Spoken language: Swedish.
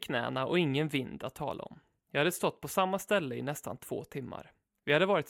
knäna och ingen vind att tala om. Jag hade stått på samma ställe i nästan två timmar. Vi hade varit